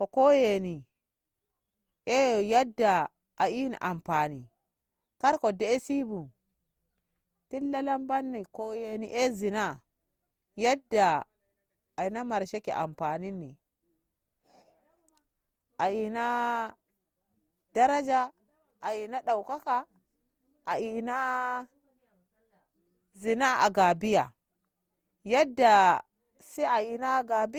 koye ni eye yadda a ina anfani karko dai se bu tin lalamba ni koyeni eh zini yadda ana marshe ki anfanini a ina daraja a ina daukaka a ina zina a ga biya yadda sai a ina ga